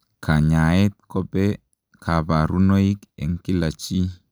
Kanyaaet kope kabarunoik eng kila chii.